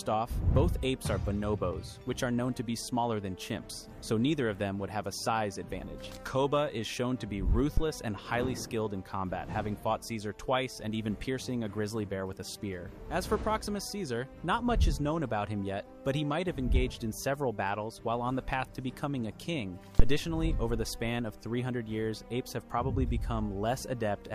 off, both apes are bonobos, which are known to be smaller than chimps, so neither of them would have a size advantage. Koba is shown to be ruthless and highly skilled in combat, having fought Caesar twice and even piercing a grizzly bear with a spear. As for Proximus Caesar, not much is known about him yet, but he might have engaged in several battles while on the path to becoming a king. Additionally, over the span of 300 years, apes have probably become less adept